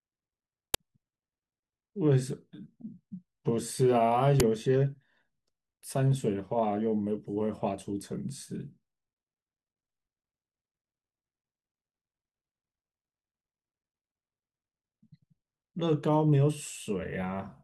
为什不是啊？啊有些山水画又没不会画出城市，乐高没有水啊。